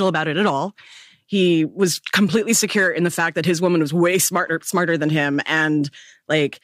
about it at all. He was completely secure in the fact that his woman was way smarter smarter than him and like